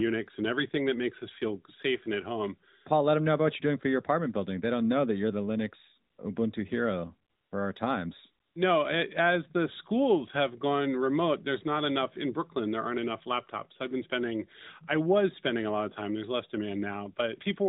Unix and everything that makes us feel safe and at home. Paul, let them know about what you're doing for your apartment building. They don't know that you're the Linux Ubuntu hero for our times. No, as the schools have gone remote, there's not enough in Brooklyn. There aren't enough laptops. I've been spending, I was spending a lot of time. There's less demand now, but people